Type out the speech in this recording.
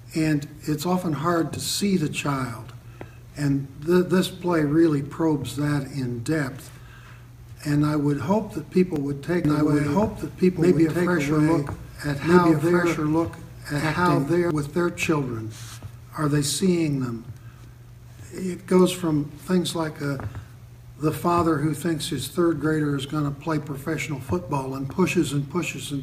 And it's often hard to see the child. And th- this play really probes that in depth. And I would hope that people would take away maybe a fresher look at how their acting with their children? Are they seeing them? It goes from things like a, uh, the father who thinks his third grader is going to play professional football and pushes and pushes and